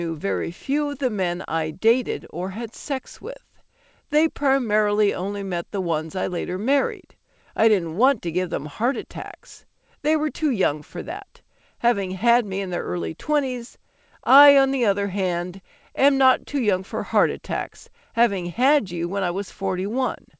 knew very few of the men I dated or had sex with. They primarily only met the ones I later married. I didn't want to give them heart attacks. They were too young for that. Having had me in their early 20s, I, on the other hand, am not too young for heart attacks, having had you when I was 41.